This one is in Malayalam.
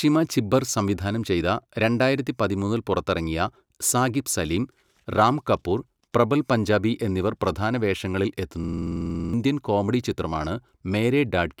അഷിമ ചിബ്ബർ സംവിധാനം ചെയ്ത രണ്ടായിരത്തി പതിമൂന്നിൽ പുറത്തിറങ്ങിയ സാഖിബ് സലിം, റാം കപൂർ, പ്രബൽ പഞ്ചാബി എന്നിവർ പ്രധാന വേഷങ്ങളിൽ എത്തുന്ന ഇന്ത്യൻ കോമഡി ചിത്രമാണ് മേരേ ഡാഡ്